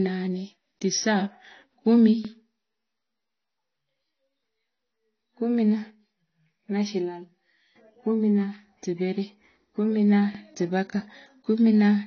munane, tisa, kum. Kumi na shilala kumi na ziviri, kumi na zivaga, kumi na